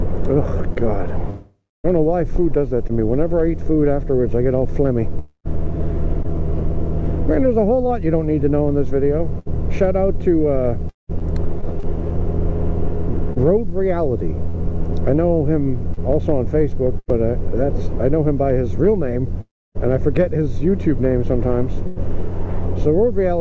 oh god I don't know why food does that to me. Whenever I eat food afterwards, I get all flimmy. Man, there's a whole lot you don't need to know in this video. Shout out to uh, Road Reality. I know him also on Facebook, but uh, that's I know him by his real name, and I forget his YouTube name sometimes. So Road Reality,